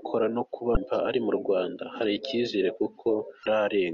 no kuba Mugimba ari mu Rwanda, hari icyizere kuko ritararenga.